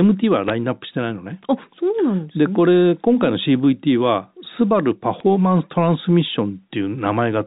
MT はラインナップしてないのね。あそうなんです、ね、でこれ今回の CVT はスバルパフォーマンストランスミッションっていう名前が